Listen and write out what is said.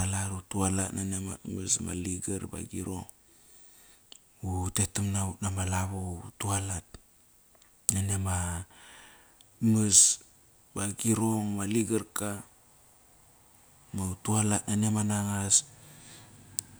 lat, utu alat nani amat mas, ama ligar ba girong. Utet tamna utna ma lavo, utualat nani amat mas ba agirong, ma ligarka. Utualat nani ama nangas,